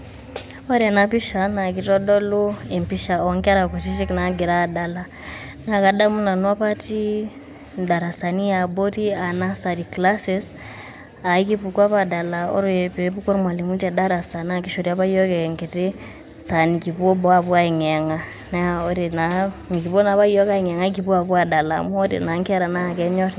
Ore ena pisha naa keitodolu empisha oo nkera kutitik naagira aadala. Naa kadamu nanu apa atii indarasani ebori aa nursery classes aa ekipuku apa aadala ore pee epuku olmalimui te darasa naa keishori apa iyiok enkitok saa nikupuo boo aapuo aayeng'iyeng'a. Naa ore naa mikipuo apa iyiok aayeng'iyeng'a ekipuo aadala amu ore naa nkera naa kenyorr